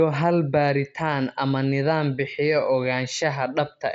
hal baaritaan ama nidaam bixiya ogaanshaha dhabta